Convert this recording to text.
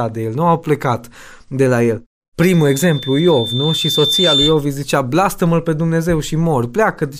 de el, nu au plecat de la el. Primul exemplu, Iov, nu? Și soția lui Iov îi zicea, blastă-mă pe Dumnezeu și mor, pleacă, de